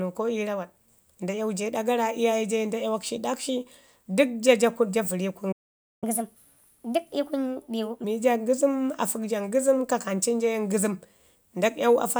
nən ko ii rawan, nda iyawu ja ii ɗa gara, iyaaye ja ye nda iyawak shi ii ɗak shi. Dək ja ja vəre kunu ngəzəm, dək ii kunu biwu, mi ja ngəzəm afək ja kakancin ja ye ngəzəm, ndak iyawu